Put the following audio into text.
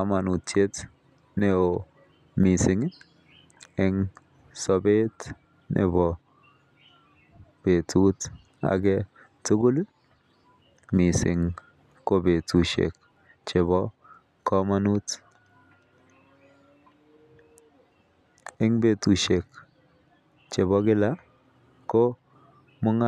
komonutyet neo missingi en sobet nebo betut agetukul lii missing ko betushek chebo komonut. En betushek chebo Kila ko